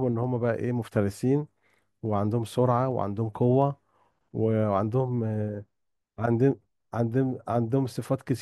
ان هم بقى ايه مفترسين وعندهم سرعة وعندهم قوة وعندهم عندهم عندهم عندهم صفات